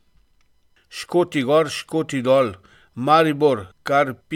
Škoti gor, Škoti dol, Maribor kar